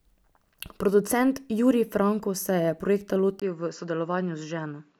Producent Jurij Franko se je projekta lotil v sodelovanju z ženo.